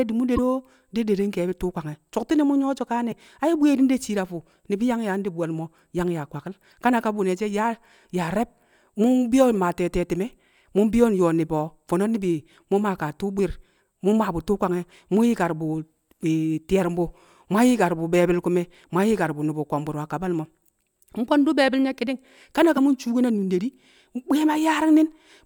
di̱ mu̱ de do, deddede nke̱e̱bi̱ shi̱ tu̱u̱ kwange̱. So̱ktɪne̱ mu̱ nyu̱wo̱ so̱kane̱, ai bwi̱ye̱ di̱ nde shi̱i̱r a fu̱, ni̱bi̱ nyang yaa nde bo̱l mo̱ di̱ nyaa nkwaki̱l Kanaka bu̱ne̱ she̱ yaa yaa re̱b. u̱ mbi̱yo̱ mmaa te̱e̱ te̱ti̱me̱, mu̱ mbi̱yo̱ nyo̱o̱ ni̱bi̱ o̱? Fo̱no̱ ni̱bi̱ mu̱ maa kaa tu̱u̱ bwi̱i̱r mu̱ mmaa bu̱ tu̱u̱ kwange̱, mu̱ nyi̱kar bu̱ ti̱ƴe̱ru̱mbu̱, mu̱ nyi̱kar bu̱ be̱e̱bi̱l ku̱me̱, mu̱ nyi̱kar bu̱ nu̱bu̱ ko̱mbu̱r wa kabal mo̱ Mbwe̱ndu̱ be̱e̱bi̱l nye̱ ki̱ni̱ng kanaka mu̱ nshuukin a nunde di̱, bwi̱ye̱ ma nyaari̱ng ni̱n,